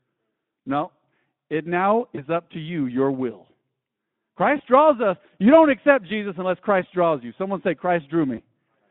No, it now is up to you, your will. Christ draws us. You don't accept Jesus unless Christ draws you. Someone say, Christ drew me.